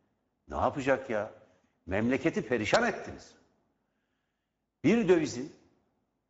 Ne yapacak ya? Memleketi perişan ettiniz. Bir dövizin,